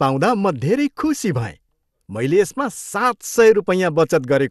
पाउँदा म धेरै खुसी भएँ। मैले यसमा सात सय रुपैयाँ बचत गरेको